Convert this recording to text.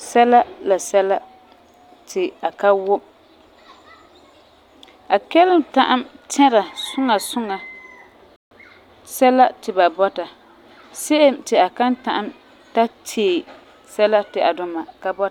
sɛla la sɛla ti a ka wum. A kelum ta'am tɛra suŋa sɛla ti ba bɔta, se'em ti a kan ta'am ta tee sɛla ti a duma ka